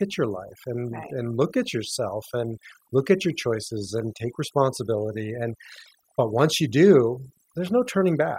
at your life and right. and look at yourself and look at your choices and take responsibility and but once you do there's no turning